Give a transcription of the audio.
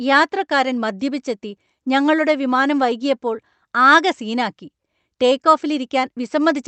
യാത്രക്കാരൻ മദ്യപിച്ചെത്തി ഞങ്ങളുടെ വിമാനം വൈകിയപ്പോൾ ആകെ സീനാക്കി ടേക്ക് ഓഫിൽ ഇരിക്കാൻ വിസമ്മതിച്ചപ്പോൾ